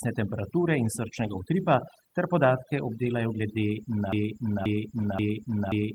temperature in srčnega utripa ter podatke obdelajo glede na stanj.